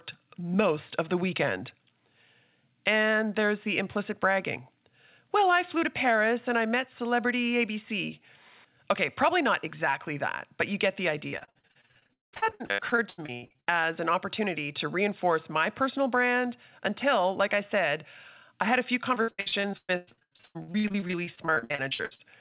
most of the weekend. And there's the implicit bragging. Well, I flew to Paris and I met celebrity ABC. Okay, probably not exactly that, but you get the idea. This hadn't occurred to me as an opportunity to reinforce my personal brand until, like I said, I had a few conversations with some really, really smart managers.